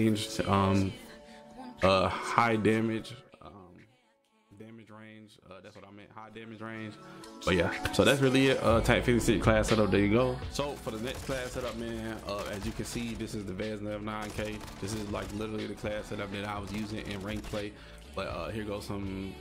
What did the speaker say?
range, um, uh, high damage, um, damage range. Uh, that's what I meant, high damage range. But yeah, so that's really it. Uh, Type 56 class setup. There you go. So for the next class setup, man, uh, as you can see, this is the Vaznev 9K. This is like literally the class setup that I was using in rank play. But uh, here goes some,